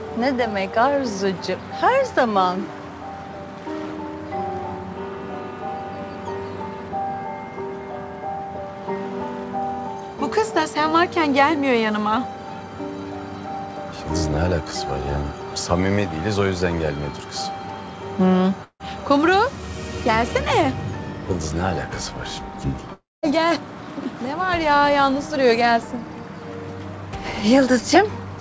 Ne demek Arzucuğum? Her zaman. Bu kız da sen varken gelmiyor yanıma. Kız ne alakası var ya? Samimi değiliz o yüzden gelmiyordur kız. Kumru, Gelsene. Yıldız ne alakası var şimdi? Gel gel. Ne var ya yalnız duruyor gelsin. Yıldız'cığım.